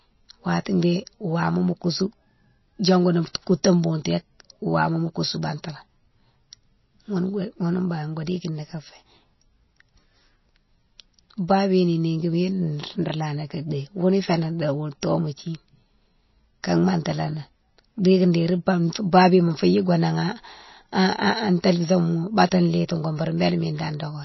wati dé waouma mo koussou diogoni kouté bountéke waouma mo koussou bantalé ghounne, ghounne bane yo dékiné ka fé. Babiyone néki younne nro léni ka déye, younnou fénan di wou touma kine ka mantalali dihiki déri babiyone fo yike nangha an télévisone ma baté litigo bourou bélé mine dane doké